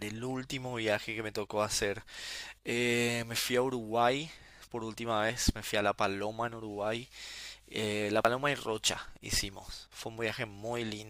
el último viaje que me tocó hacer. eh, me fui a Uruguay por última vez. Me fui a La Paloma en Uruguay. Eh, La Paloma y Rocha hicimos. Fue un viaje muy lindo.